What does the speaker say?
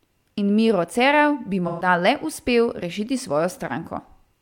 In Miro Cerar bi morda le uspel rešiti svojo stranko.